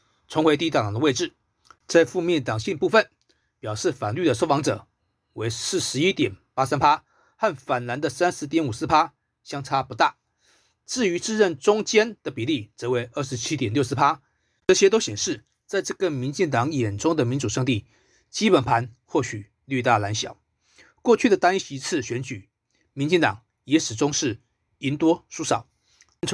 重回第一党的位置。在负面党性部分，表示反绿的受访者为四十一点八三趴，和反蓝的三十点五四趴相差不大。至于自认中间的比例，则为二十七点六四趴。这些都显示，在这个民进党眼中的民主圣地，基本盘或许略大蓝小。过去的单席次选举，民进党也始终是赢多输少。